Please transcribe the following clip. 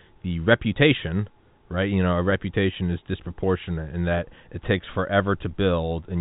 the reputation, right? You know, a reputation is disproportionate in that it takes forever to build, and